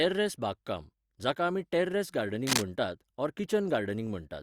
terrace बागकाम, जाका आमी टॅर्रेस गार्डनिंग म्हणटात ऑर किचन गार्डनिंग म्हणटात